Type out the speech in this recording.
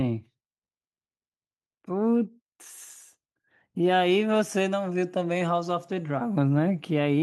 Sim. Putz. E aí você não viu também House of the Dragons, né? Que aí